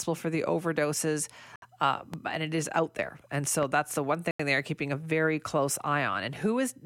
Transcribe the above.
for the overdoses. Uh, and it is out there. And so that's the one thing they are keeping a very close eye on. And who is